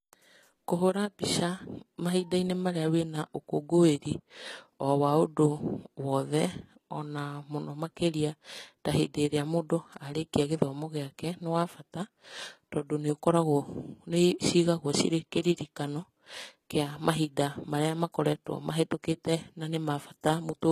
Kũhũra mbica mahinda-inĩ marĩa wĩna ũkũngũĩri o wa ũndũ o wothe ona mũno makĩria ta hindĩ ĩrĩa mũndũ arĩkia gĩthomo gĩake. Nĩ wa bata, tondũ nĩ ũkoragwo, nĩ cigagwo cirĩ kĩririkano kĩa mahinda marĩa makoretwo mahetũkĩte na nĩ mabata